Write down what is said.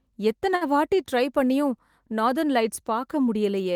எத்தன வாட்டி ட்ரை பண்ணியும் நார்தர்ன் லைட்ஸ் பாக்க முடியலையே.